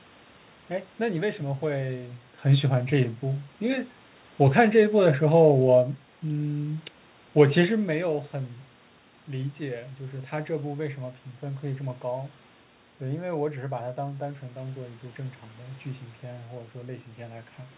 哎，那你为什么会很喜欢这一部？因为我看这一部的时候，我嗯，我其实没有很理解，就是他这部为什么评分可以这么高？对，因为我只是把它当单纯当做一部正常的剧情片或者说类型片来看，